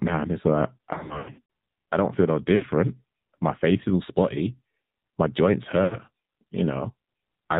now. And it's like, am I? I don't feel no different. My face is all spotty. My joints hurt. You know, I